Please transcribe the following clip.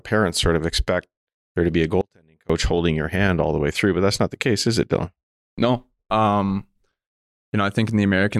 parents sort of expect there to be a goaltending coach holding your hand all the way through, but that's not the case, is it, Dylan? No. Um, you know, I think in the American